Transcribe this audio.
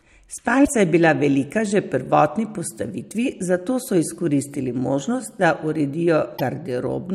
Spalnica je bila velika že v prvotni postavitvi, zato so izkoristili možnost, da uredijo garderobno